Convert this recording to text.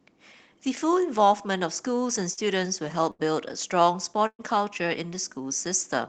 the full involvement of schools and students will help build a strong sporting culture in the school system